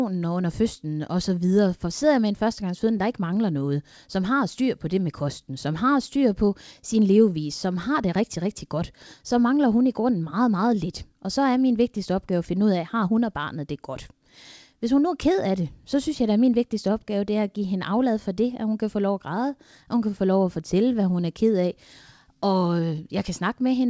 og under fødslen og så videre. For sidder jeg med en førstegangsfødende, der ikke mangler noget, som har styr på det med kosten, som har styr på sin levevis, som har det rigtig, rigtig godt, så mangler hun i grunden meget, meget lidt. Og så er min vigtigste opgave at finde ud af, har hun og barnet det godt. Hvis hun nu er ked af det, så synes jeg, at min vigtigste opgave det er at give hende aflad for det, at hun kan få lov at græde, at hun kan få lov at fortælle, hvad hun er ked af, og jeg kan snakke med hende,